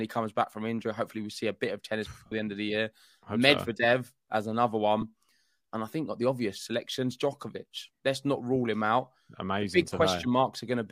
he comes back from injury. Hopefully, we see a bit of tennis before the end of the year. Medvedev so. as another one. And I think the obvious selections, Djokovic. Let's not rule him out. Amazing. The big question know. marks are going to be